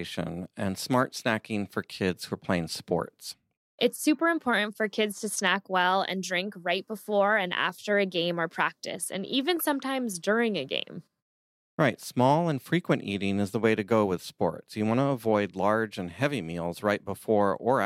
and smart snacking for kids who are playing sports. It's super important for kids to snack well and drink right before and after a game or practice, and even sometimes during a game. Right, small and frequent eating is the way to go with sports. You want to avoid large and heavy meals right before or